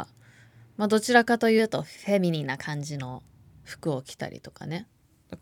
まあ、どちらかというとフェミニンな感じの服を着たりとかねだ